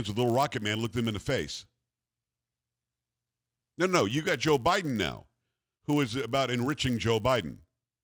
with Little Rocket Man, looked him in the face. No, no, you got Joe Biden now, who is about enriching Joe Biden.